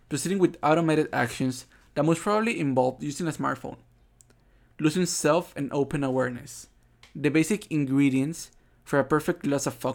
proceeding with automated actions that most probably involve using a smartphone, losing self and open awareness, the basic ingredients for a perfect loss of